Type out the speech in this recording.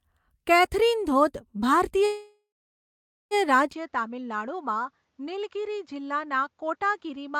Catherine ધોધ ભારતીય રાજ્ય તામિલનાડુમાં નીલગિરી જિલ્લાના કોટાગિરીમાં આવેલો બે